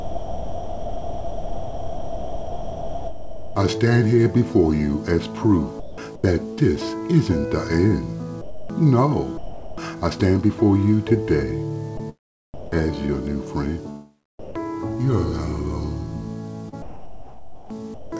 I stand here before you as proof that this isn't the end. No, I stand before you today as your new friend. You're not alone.